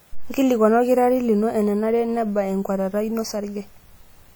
Nkilikuana olkitarri lino enenare neba enkuatata ino osarge.